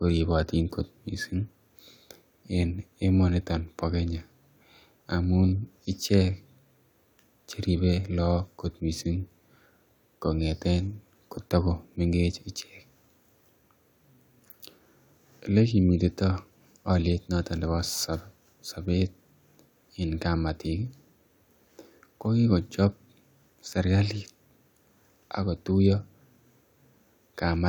koribotin kot missing ih , en emotin bo Kenya amuun ih icheket cheribe lagok koot missing kong'eten kotogo mengechen. Olekimitito , aliet noton nebo sabet, en kamatik ih , kokikochob serkalit akotuyo